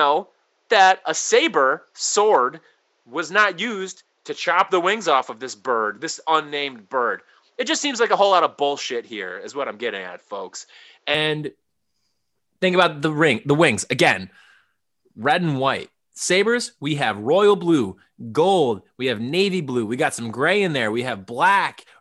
know that a saber sword was not used to chop the wings off of this bird, this unnamed bird? It just seems like a whole lot of bullshit here, is what I'm getting at, folks. And think about the ring, the wings again, red and white. Sabres, we have royal blue, gold, we have navy blue, we got some gray in there, we have black,